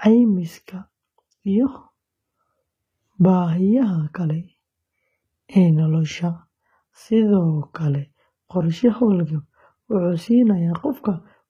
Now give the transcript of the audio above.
caymiska, iyo baahiyaha kale ee nolosha. Sidoo kale, qorshe hawlgab wuxuu siinayaa qofka